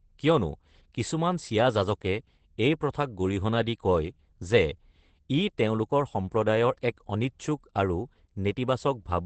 কিয়নো কিছুমান ছিয়া যাজকে এই প্ৰথাক গৰিহণা দি কয় যে "ই তেওঁলোকৰ সম্প্ৰদায়ৰ এক অনিচ্ছুক আৰু নেতিবাচক